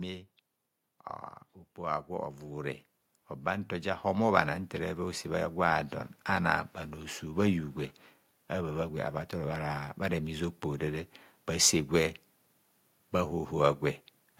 okpoho agwo ovare oba ntoja omo bhana nta ra va a'osebha don ana bhanor suo bhayu gwe ava va gwe aforo bha remiza okpoho mma bha hohobha gwe